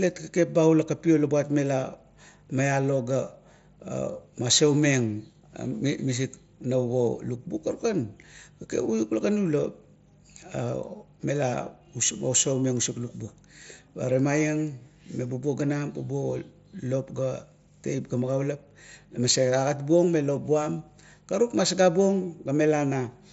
kekep ba ula kakapiola buat mela mialo ga masoumeng misik nap vup olukbuk, karukan, kekevup ula ganu lamela oseumeng usik lukbuk. Pa temaieng la bubuo ganam, bubuo lop ga teip ga magaulap. Mitara agat buong me lop buam. Karuk masagabung ga mela na